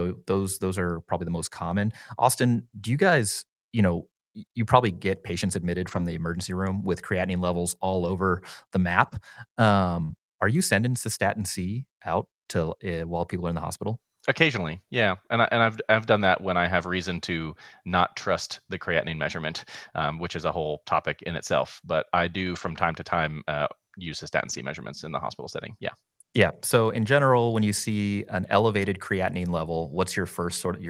so those those are probably the most common. Austin, do you guys, you know, you probably get patients admitted from the emergency room with creatinine levels all over the map. Um, are you sending cystatin C out to uh, while people are in the hospital? Occasionally, yeah, and I, and I've I've done that when I have reason to not trust the creatinine measurement, um, which is a whole topic in itself. But I do from time to time uh, use cystatin C measurements in the hospital setting. Yeah. Yeah. So in general, when you see an elevated creatinine level, what's your first sort of? You're